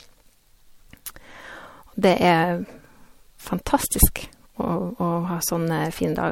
Og det er fantastisk å å ha sånne fine dager.